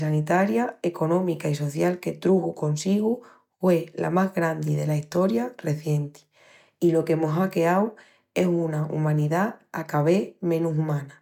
sanitaria, económica i social que truxu consigu hué la más grandi dela estoria recienti. I lo que mos á queau es una umanidá a ca ves menus umana,